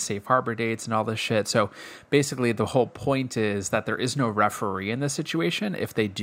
safe harbor dates and all this shit. So basically, the whole point is that there is no referee in this situation if they